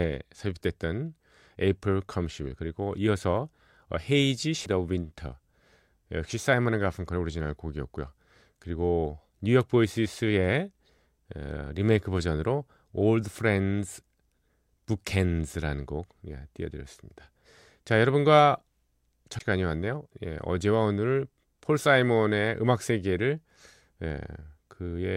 삽입됐던 April Comes y o 그리고 이어서 어, 헤이지 쉐이더 윈터 역시 사이먼 앤 가펑클의 오리지널 곡이었고요. 그리고 뉴욕 보이스의 어, 리메이크 버전으로 Old Friends Bookends 곡 예, 띄워드렸습니다. 자 여러분과 시간이 왔네요. 예, 어제와 오늘 폴 사이먼의 음악 세계를 예, 그의